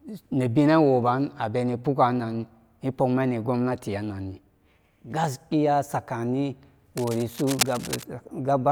nebinanwo ban abeni pooga nnan ipoogmani gobnatiyanan gaskiya sakaniworisu gaba